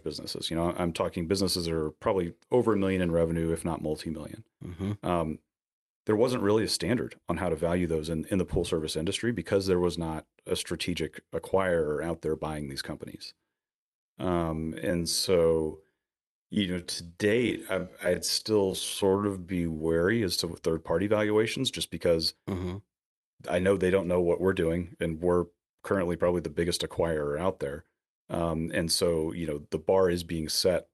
businesses. You know, I'm talking businesses that are probably over a million in revenue, if not multi 1000000 mm-hmm. um, there wasn't really a standard on how to value those in, in the pool service industry because there was not a strategic acquirer out there buying these companies. Um, and so, you know, to date, I, would still sort of be wary as to third party valuations just because mm-hmm. I know they don't know what we're doing and we're currently probably the biggest acquirer out there. Um, and so, you know, the bar is being set